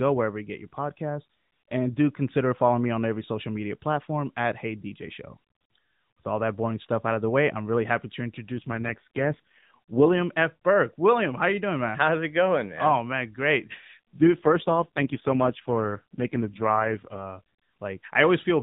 go wherever you get your podcast. And do consider following me on every social media platform at Hey DJ Show. With all that boring stuff out of the way, I'm really happy to introduce my next guest, William F. Burke. William, how you doing, man? How's it going, man? Oh man, great, dude. First off, thank you so much for making the drive. Uh, like I always feel